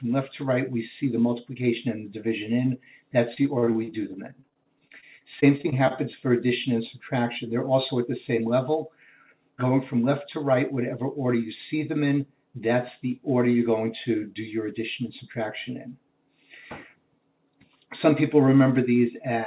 from left to right we see the multiplication and the division in, that's the order we do them in. Same thing happens for addition and subtraction. They're also at the same level. Going from left to right, whatever order you see them in, that's the order you're going to do your addition and subtraction in. Some people remember these